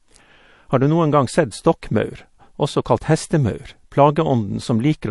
Har du noen gang sett stokkmaur, også kalt hestemaur, plageånden som liker